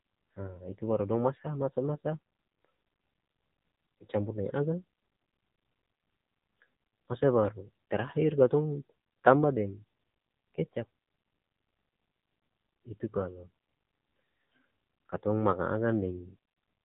Nah itu baru dong masa, masa masa campor deng akang, masa baru terahir katong tamba deng kecap, itu kalu katong makang akang deng